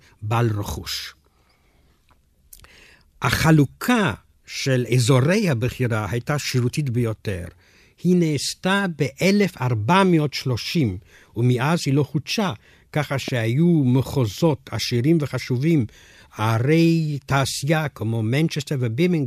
בעל רכוש. החלוקה של אזורי הבחירה הייתה שירותית ביותר. היא נעשתה ב-1430, ומאז היא לא חודשה, ככה שהיו מחוזות עשירים וחשובים ערי תעשייה כמו מנצ'סטר ובימינגהם,